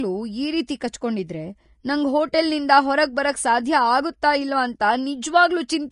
ಈ ರೀತಿ ಕಚ್ ಕೊಂಡಿದ್ರೆ ನಂಗ್ ಹೋಟೆಲ್ನಿಂದ ಹೊರಗ್ ಬರಕ್ ಸಾಧ್ಯ ಆಗುತ್ತಾ ಇಲ್ವಂತ ನಿಜ್ವಾಗ್ಲೂ ಚಿಂತೆ